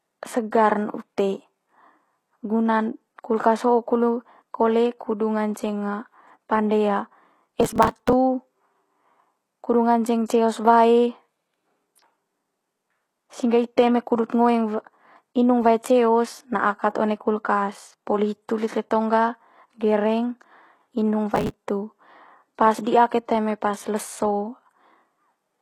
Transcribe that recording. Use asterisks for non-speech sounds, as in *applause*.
segar ne ute. Guna'n kulkas ho'o *unintelligible* kole kudu nganceng pande es batu kudu nganceng ceos wae, sehingga ite eme kudut ngoeng *unintelligible* inung wae ceos na'a kat one kulkas. Poli hitu lite tong ga gereng inung wae hitu, pas di'a keta eme pas leso